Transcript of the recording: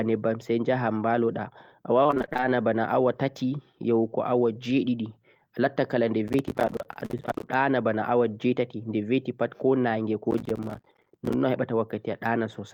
bana awa joi ya hugo jweeɗiɗi